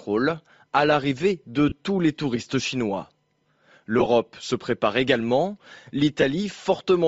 contrôle à l'arrivée de tous les touristes chinois. L'Europe se prépare également. L'Italie, fortement